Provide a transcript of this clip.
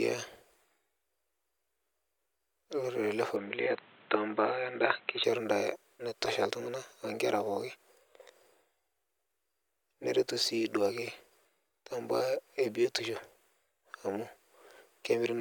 lorere lefamilia tebaa enda keishori ndaa naitosha ltung'ana eonkera pooki, neretu sii duake tebaa ebiotisho amu kemiri